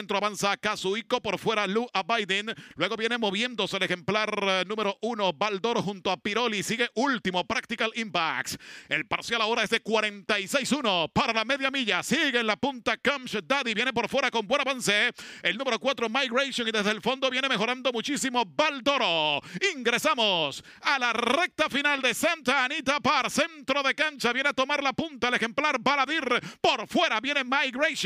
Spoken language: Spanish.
dentro avanza Kazuiko. Por fuera Lou Abidin. Luego viene moviéndose el ejemplar eh, número 1, Baldoro junto a Piroli. Sigue último, Practical Impacts. El parcial ahora es de 46-1 para la media milla. Sigue en la punta Kamsh Daddy. Viene por fuera con buen avance. Eh. El número 4, Migration. Y desde el fondo viene mejorando muchísimo Baldoro. Ingresamos a la recta final de Santa Anita Par. Centro de cancha. Viene a tomar la punta el ejemplar Baladir. Por fuera viene Migration.